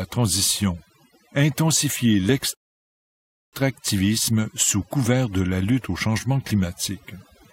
transition, intensifier l'extractivisme sous couvert de la lutte au changement climatique.